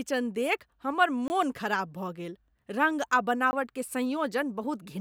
Kitchen देखि हमर मन खराब भऽ गेल। रङ्ग आ बनावट के संयोजन बहुत